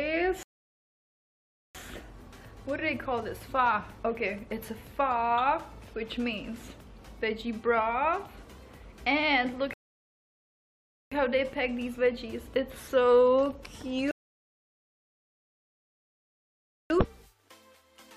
what do they call this? Pho. Okay, it's a pho, which means veggie broth. And look how they pack these veggies. It's so cute.